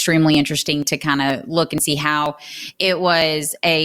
extremely interesting to kind of look and see how it was a